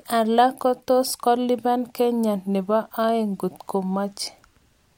alak kotus kolipan kenya nebo aeng ngot komach